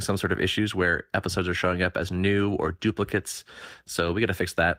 some sort of issues where episodes are showing up as new or duplicates. So we got to fix that.